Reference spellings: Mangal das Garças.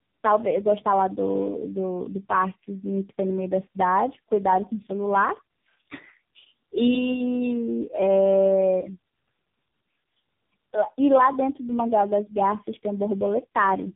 talvez, gostar lá do, do, do parquezinho que tem no meio da cidade. Cuidado com o celular. E, é, lá- e lá dentro do Mangal das Garças tem um borboletário.